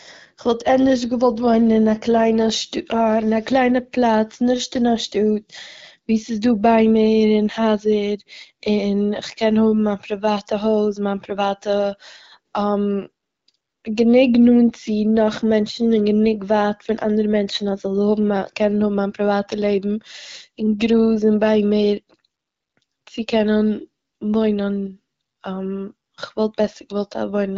כ'וואלט ענדערש געוואלט וואוינען אין א קליינע שט- אין א קליינע פלאץ, נישט אין א שטאט, וואו ס'איז דא ביימער און הייזער און איך קען האבן א פריוואטע הויז, מיין פריוואטע, גענוג נאענט צו נאך מענטשן און גענוג ווייט פון אנדערע מענטשן אז איך זאל האבן- קענען האבן מיין פריוואטע לעבן, און גראז און ביימער צו קענען וואוינען, איך וואלט בעסער געוואלט וואוינען